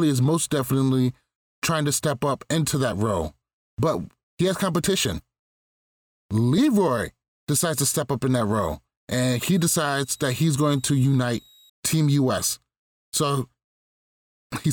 is most definitely trying to step up into that role. But he has competition. Leroy decides to step up in that role. And he decides that he's going to unite Team US. So he